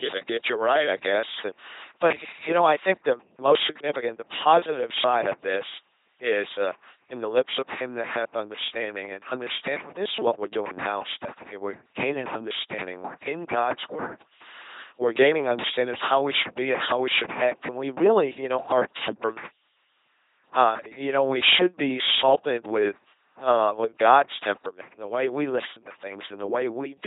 you to get you right i guess and but you know i think the most significant the positive side of this is uh, in the lips of him that hath understanding and understanding. This is what we're doing now, Stephanie. We're gaining understanding. We're in God's word. We're gaining understanding of how we should be and how we should act. And we really, you know, our temperament, uh, you know, we should be salted with, uh, with God's temperament and the way we listen to things and the way we do